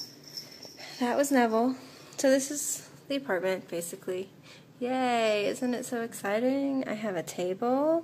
That was Neville. So this is the apartment, basically. Yay, isn't it so exciting? I have a table,